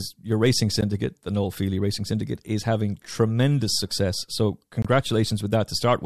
your racing syndicate, the Noel Fehily Racing Syndicate, is having tremendous success. So, congratulations with that to start